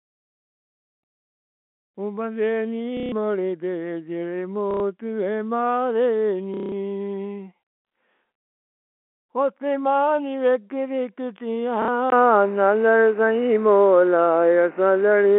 اُڈݨ نی مُڑدے جڑ۔ موتی ہے محلے نی۔ آسمان دی بکھری بکھری تِیاں۔ نہ لڑئی مولا ایس لڑی